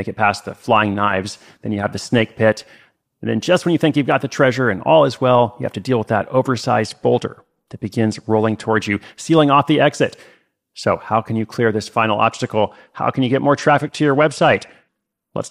make it past the flying knives, then you have the snake pit. And then just when you think you've got the treasure and all is well, you have to deal with that oversized boulder that begins rolling towards you, sealing off the exit. So, how can you clear this final obstacle? How can you get more traffic to your website? Let's